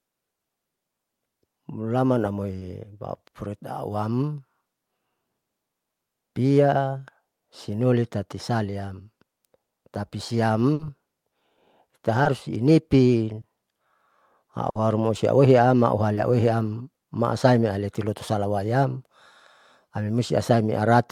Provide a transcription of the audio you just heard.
mulaman amoi aupuproi tauam pia sinoli tati salaam tapi siam, itaharus tiniti auharuma osiauwoi itaisisam maauhali auehiam maasemahuoisiam au ali auholisiam maasaem tilotu salawaiam ami musti asaite